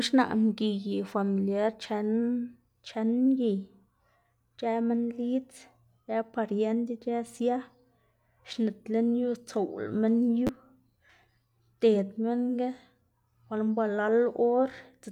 xnaꞌ mgiy y familiar chen chen mgiy ic̲h̲ë minn lidz ic̲h̲ë pariend ic̲h̲ë sia xnit lën yu stsoꞌwla minn yu xded minnga wan balal or